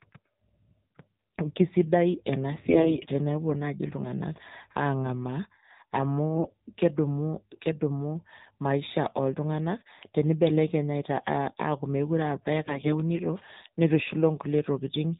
kesidai ena siai tenepuo naaji iltung'anak ang'amaa amu kedumu kedumu maisha oltung'anak tenibelekeny aita aaku mekure a irpaek ake eunito nitushul o nkulie tokitin